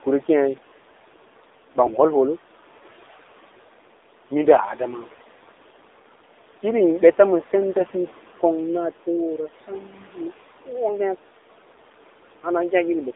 kura keẽ ɓan woɗwodo minda adamawa irin ɓets ma sents siyi kong na təəwo ra sam ko ngek hana ngek irin ɓets